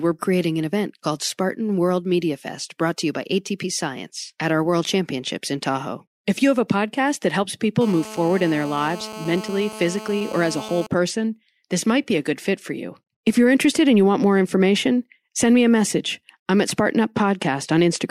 we're creating an event called Spartan World Media Fest, brought to you by ATP Science at our World Championships in Tahoe. If you have a podcast that helps people move forward in their lives, mentally, physically, or as a whole person, this might be a good fit for you. If you're interested and you want more information, send me a message. I'm at Spartan Up Podcast on Instagram.